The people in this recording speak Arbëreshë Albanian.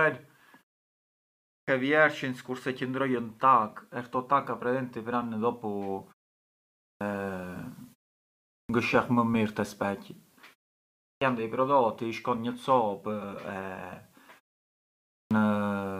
herë ke vjershin skurse qëndrojën takë e këto takë praticamenti pran dopu sheh më mirë te speqi, jan dei prodotti, i shkon një copë